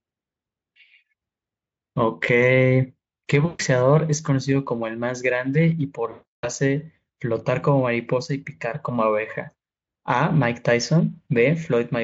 Ok. ¿Qué boxeador es conocido como el más grande y por frase flotar como mariposa y picar como abeja? A. Mike Tyson. B. Floyd